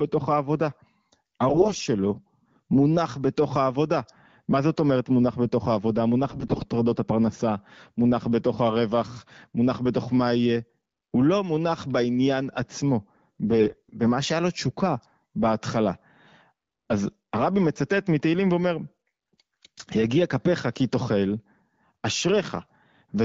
בתוך העבודה. הראש שלו מונח בתוך העבודה. מה זאת אומרת מונח בתוך העבודה? מונח בתוך טרדות הפרנסה, מונח בתוך הרווח, מונח בתוך מה יהיה. הוא לא מונח בעניין עצמו. במה שהיה לו תשוקה בהתחלה. אז הרבי מצטט מתהילים ואומר, יגיע כפיך כי תאכל, אשריך